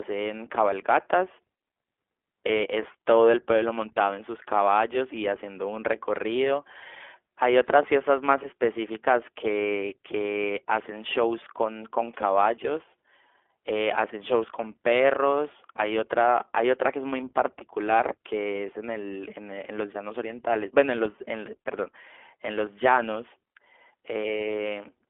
hacen cabalgatas. eh, es todo el pueblo montado en sus caballos y haciendo un recorrido. Hay otras fiestas más específicas que, que hacen shows con, con caballos, eh, hacen shows con perros. Hay otra, hay otra que es muy en particular, que es en el, en, el- en los llanos orientales, bueno, en los, en, perdón, en los llanos, eh,